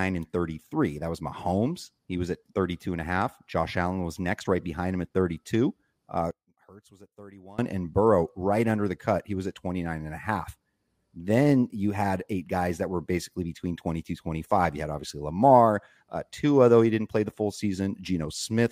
and 33. That was Mahomes. He was at 32 and a half. Josh Allen was next, right behind him at 32. Uh, Hurts was at 31, and Burrow right under the cut. He was at 29 and a half. Then you had eight guys that were basically between 22, 25. You had obviously Lamar, uh, Tua, though he didn't play the full season. Geno Smith